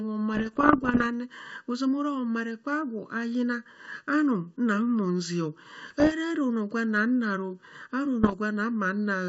homare kwa gwa nan re ozama ora homare kwa agwo a yina anum na humo nzaa arara anoo gwa na naaro ara anoo gwa no man naa